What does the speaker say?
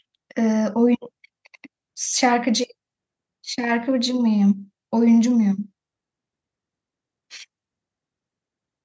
Ee, oyun şarkıcı şarkıcı mıyım? Oyuncu muyum?